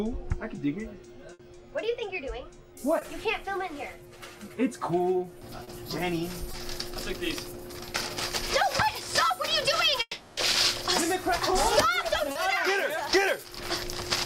cool. I can dig it. What do you think you're doing? What? You can't film in here. It's cool. Jenny. I'll take these. No, what? Stop! What are you doing? Stop! Don't do that! Get her! Get